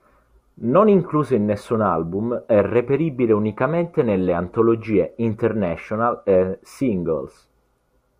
Non incluso in nessun album, è reperibile unicamente nelle antologie "International" e "Singles".